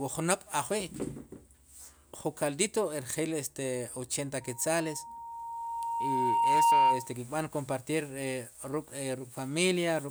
wu jnob' ajwi' jun kaldito rjil ochenta quetzales i eso kirb'an kompartir ruk' familia